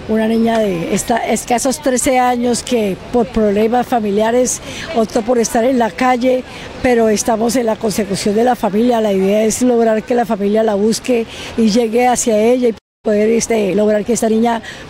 una niña de escasos 13 años que por problemas familiares optó por estar en la calle, pero estamos en la consecución de la familia. La idea es lograr que la familia la busque y llegue hacia ella y poder este, lograr que esta niña